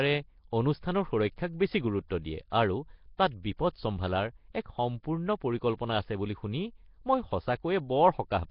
অনুষ্ঠানৰ সুৰক্ষাক বেছি গুৰুত্ব দিয়ে আৰু তাত বিপদ চম্ভালাৰ এক সম্পূৰ্ণ পৰিকল্পনা আছে বুলি শুনি মই সঁচাকৈয়ে বৰ সকাহ